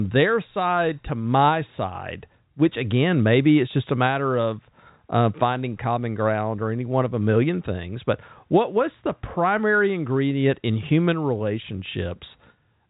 their side to my side? Which again, maybe it's just a matter of uh, finding common ground or any one of a million things. But what what's the primary ingredient in human relationships